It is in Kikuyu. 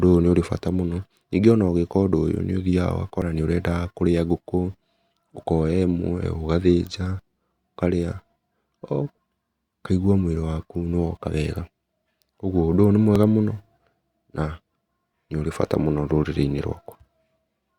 ũndũ ũyũ nĩ ũrĩ bata mũno ningĩ ona ũgĩka ũndũ ũyũ nĩũthiaga ũgakora nĩũrenda kũrĩa ngũkũ okaya ĩmwe ũgathĩnja ũkarĩa ũkaĩgũa mwĩlĩ wakũ nĩ woka wega ũgũo ũndũ ũyũ nĩ mwega mũno na nĩ ũrĩ bata mũno rũrĩrĩ-inĩ rwakwa .